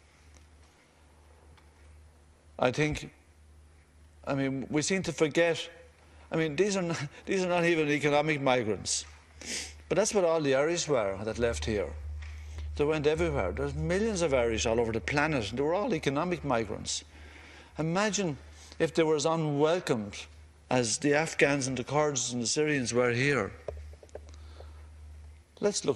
I think I mean, we seem to forget. I mean, these are not, these are not even economic migrants, but that's what all the Irish were that left here. They went everywhere. There's millions of Irish all over the planet. They were all economic migrants. Imagine if they were as unwelcomed as the Afghans and the Kurds and the Syrians were here. Let's look